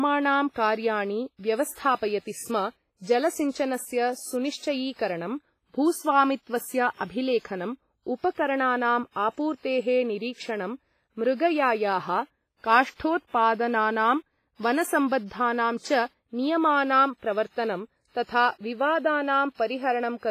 ग्रामाणां कार्याणि व्यवस्थापयति स्म, जलसिञ्चनस्य सुनिश्चयीकरणं, भूस्वामित्वस्य अभिलेखनम्, उपकरणानाम् आपूर्तेः निरीक्षणं, मृगयायाः, काष्ठोत्पादनानाम्, वनसम्बद्धानां च नियमानां प्रवर्तनं, तथा विवादानाम् परिहरणं